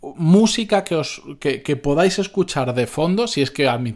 música que, os, que, podáis escuchar de fondo, si es que admitís